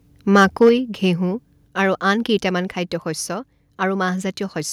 মাকৈ, ঘেঁহু, আৰু আন কেইটামান খাদ্যশস্য আৰু মাহজাতীয় শস্য।